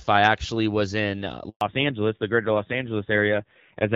I actually was in uh, Los Angeles, the greater Los Angeles area, as I